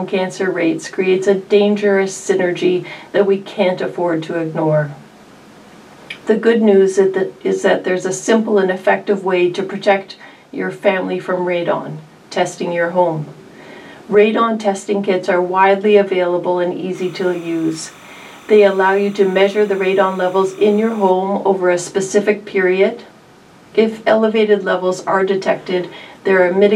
cancer rates creates a dangerous synergy that we can't afford to ignore. The good news is that there's a simple and effective way to protect your family from radon, testing your home. Radon testing kits are widely available and easy to use. They allow you to measure the radon levels in your home over a specific period, if elevated levels are detected, there are